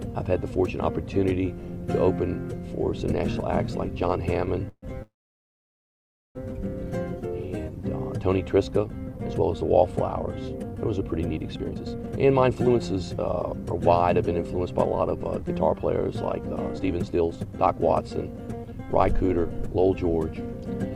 I've had the fortune opportunity to open for some national acts like John Hammond and uh, Tony Trischka, as well as the Wallflowers. Those are pretty neat experiences. And my influences uh, are wide. I've been influenced by a lot of uh, guitar players like uh, Stephen Stills, Doc Watson, Ry Cooder, Lowell George.